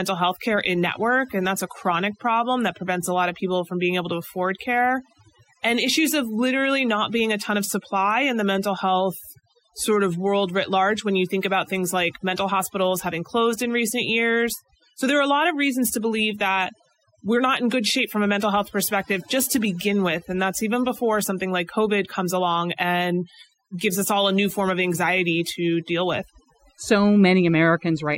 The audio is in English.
mental health care in network. And that's a chronic problem that prevents a lot of people from being able to afford care. And issues of literally not being a ton of supply in the mental health sort of world writ large when you think about things like mental hospitals having closed in recent years. So there are a lot of reasons to believe that we're not in good shape from a mental health perspective just to begin with. And that's even before something like COVID comes along and gives us all a new form of anxiety to deal with. So many Americans right